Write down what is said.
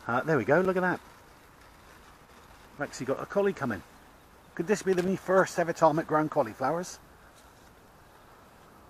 Uh, there we go, look at that. i have actually got a collie coming. Could this be the first ever time at grown cauliflowers?